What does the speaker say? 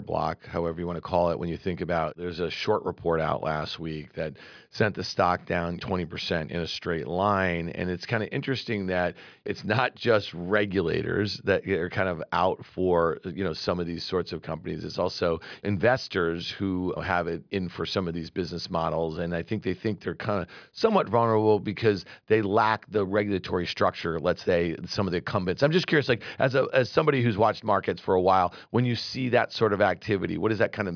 Block, however you want to call it, when you think about there's a short report out last week that sent the stock down 20% in a straight line. And it's kind of interesting that it's not just regulators that are kind of out for, you know, some of these sorts of companies. It's also investors who have it in for some of these business models. And I think they think they're kind of somewhat vulnerable vulnerable because they lack the regulatory structure. Let's say some of the incumbents. I'm just curious, like as a, as somebody who's watched markets for a while, when you see that sort of activity, what does that kind of